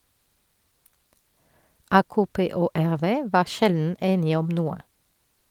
AKP og RV var sjelden enig om noe.